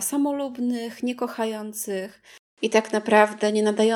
samolubnych, niekochających i tak naprawdę nie nadających